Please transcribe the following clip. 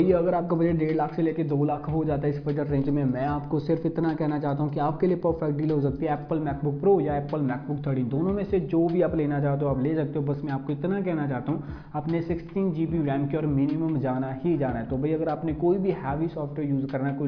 वही अगर आपका बजट डेढ़ लाख से लेकर दो लाख हो जाता है इस बजट रेंज में मैं आपको सिर्फ इतना कहना चाहता हूँ कि आपके लिए परफेक्ट डील हो सकती है एप्पल मैकबुक प्रो या एप्पल मैकबुक थर्टीन दोनों में से जो भी आप लेना चाहते हो आप ले सकते हो बस मैं आपको इतना कहना चाहता हूँ आपने सिक्सटीन जी बी रैम की और मिनिमम जाना ही जाना है तो भाई अगर आपने कोई भी हैवी सॉफ्टवेयर यूज़ करना है कोई